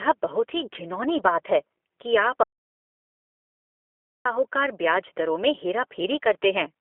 बहुत ही घिनौनी बात है कि अपने साहूकार ब्याज दरों में हेराफेरी करते हैं।